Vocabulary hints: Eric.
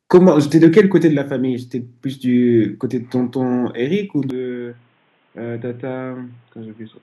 Comment, j'étais de quel côté de la famille? J'étais plus du côté de tonton Eric ou de euh, tata... Attends, j'ai oublié son-